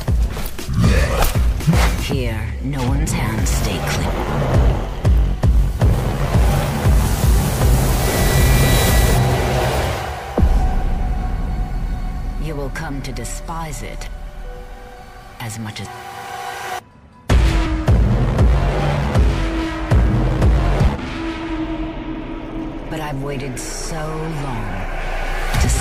Here, no one's hands stay clean. You will come to despise it as much as But I've waited so long